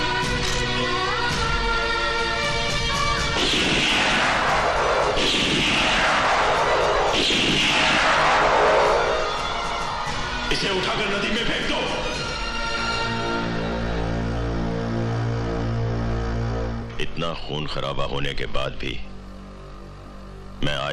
इतना खून खराबा होने के बाद भी मैं आज